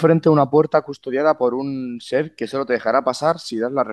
enfrente de una puerta custodiada por un ser que solo te dejará pasar si das la